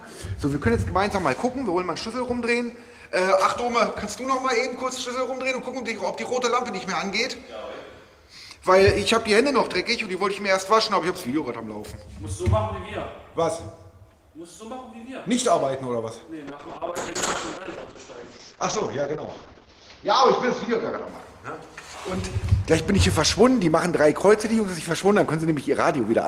So, wir können jetzt gemeinsam mal gucken. Wir wollen mal einen Schlüssel rumdrehen. Äh, Ach, Ome, kannst du noch mal eben kurz Schlüssel rumdrehen und gucken, ob die rote Lampe nicht mehr angeht? Ja. Weil ich habe die Hände noch dreckig und die wollte ich mir erst waschen, aber ich habe das Video gerade am Laufen. Musst du so machen wie wir. Was? Musst du so machen wie wir. Nicht arbeiten oder was? Nee, nach dem Arbeit Hände waschen und dann ins Auto steigen. Ach so, ja genau. Ja, aber ich bin das Video gerade am machen. Ne? Und gleich bin ich hier verschwunden. Die machen drei Kreuze, die Jungs, ich verschwunden. Dann können sie nämlich ihr Radio wieder